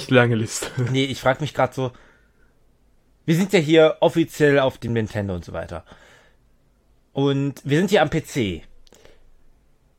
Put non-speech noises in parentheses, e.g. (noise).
lange Liste. (laughs) Nee, ich frage mich gerade so. Wir sind ja hier offiziell auf dem Nintendo und so weiter. Und wir sind hier am PC.